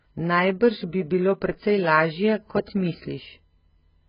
Najbrž bi bilo precej lažje, kot misliš.